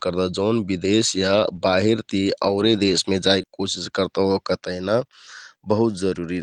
करता जौन बिदेश या बाहिर ति औरे देशमे जाइक कोसिस करता ओहका तहना बहुत जरुरि